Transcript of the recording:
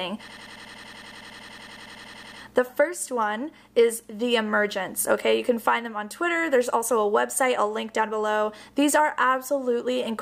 The first one is The Emergence, okay? You can find them on Twitter. There's also a website, I'll link down below. These are absolutely